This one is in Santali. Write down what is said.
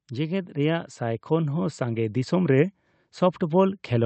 ᱡᱮᱜᱮᱫ ᱨᱮᱭᱟᱜ ᱥᱟᱭ ᱠᱷᱚᱱ ᱦᱚᱸ ᱥᱟᱸᱜᱮ ᱫᱤᱥᱚᱢ ᱨᱮ ᱥᱚᱯᱷᱴᱵᱚᱞ ᱠᱷᱮᱞᱚᱰ